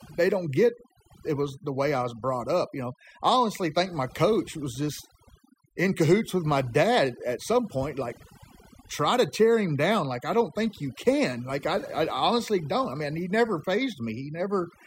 they don't get it was the way I was brought up. You know, I honestly think my coach was just in cahoots with my dad at some point, like try to tear him down. Like I don't think you can. Like I, I honestly don't. I mean, he never phased me. He never